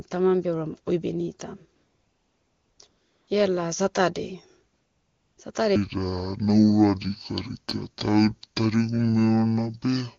tama beuram oi beine itam. Iala satadei. Satadei da naura dikadika ta- tadigu merona beh,